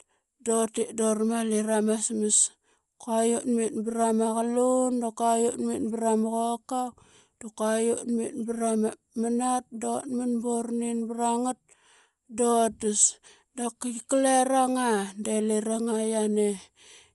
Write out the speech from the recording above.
dutit dura mali ramas smas. Kua utmit ba rama qalun da kua utmit ba ra ma qokau da kua utmit ba ra ma, ma nat dutman bora nin bra ngat dutas. Da katika lerang a de lerang aa yiane